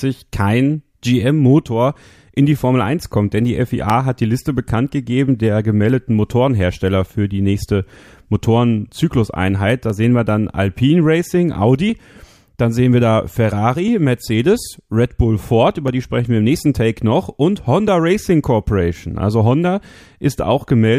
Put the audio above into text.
kein GM-Motor in die Formel 1 kommt. Denn die FIA hat die Liste bekannt gegeben der gemeldeten Motorenhersteller für die nächste Motorenzykluseinheit. Da sehen wir dann Alpine Racing, Audi dann sehen wir da Ferrari, Mercedes, Red Bull Ford, über die sprechen wir im nächsten Take noch, und Honda Racing Corporation. Also Honda ist auch gemeldet